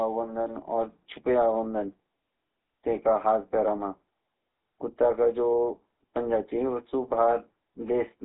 छुपिया होंदन कुकुर का पंजा बहार